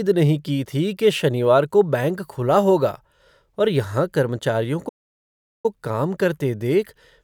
नहीं की थी शनिवार को बैंक खुला होगा और यहाँ कर्मचारियों को काम करते देख